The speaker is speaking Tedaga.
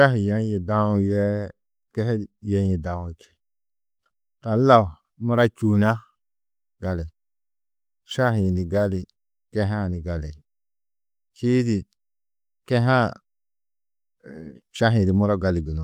Šahî yaiê daũ yee kehe yaiê daũ či. Tani lau mura čûuna gali, šahi-ĩ ni gali kehe-ã ni gali, čîidi kehe-ã šahi-ĩ di muro gali gunú,